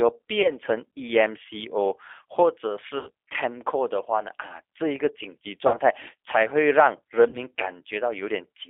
变成 EMCO 或者是。t e m c o 的话呢，啊，这一个紧急状态才会让人民感觉到有点紧